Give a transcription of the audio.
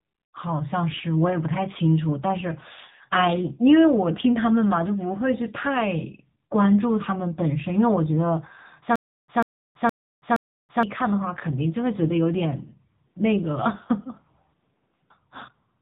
好像是，我也不太清楚，但是，哎，因为我听他们嘛，就不会去太关注他们本身，因为我觉得像看的话，肯定就会觉得有点那个了。